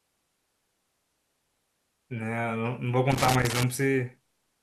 né, eu não, não vou contar mais não pra você,